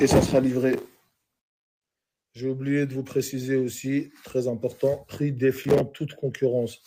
et ça sera livré. J'ai oublié de vous préciser aussi, très important, prix défiant toute concurrence.